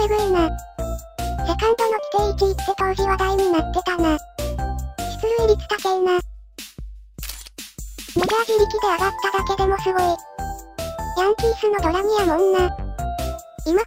エグいな。セカンドの規定1位って当時話題になってたな。出塁率高いな。メジャー自力で上がっただけでもすごい。ヤンキースのドラミやもんな。今